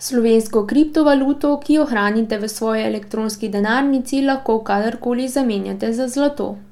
Slovensko kriptovaluto, ki jo hranite v svoji elektronski denarnici, lahko kadarkoli zamenjate za zlato.